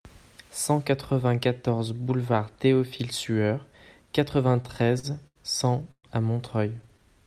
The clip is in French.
cent quatre-vingt-quatorze boulevard Théophile Sueur, quatre-vingt-treize, cent à Montreuil